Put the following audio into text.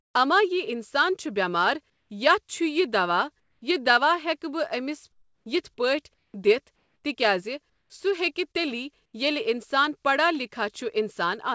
اَما یہِ اِنسان چھُ بٮ۪مار ییٚتٮ۪ھ چھُ یہِ دوا یہِ دوا ہٮ۪کہٕ بہٕ أمِس یِتھ پٲٹھۍ دِتھ تِکیازِ سُہ ہٮ۪کہِ تیلہِ ییٚلہِ اِنسان پَڑا لکھا چھُ اِنسان